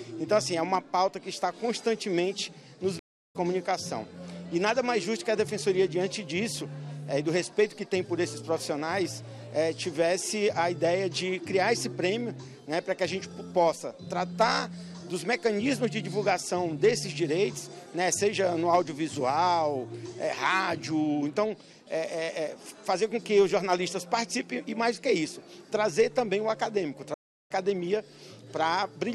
Então, assim, é uma pauta que está constantemente nos comunicação. E nada mais justo que a Defensoria, diante disso, é, e do respeito que tem por esses profissionais, é, tivesse a ideia de criar esse prêmio né, para que a gente possa tratar dos mecanismos de divulgação desses direitos, né, seja no audiovisual, é, rádio, então é, é, é, fazer com que os jornalistas participem e mais do que isso, trazer também o acadêmico, trazer academia para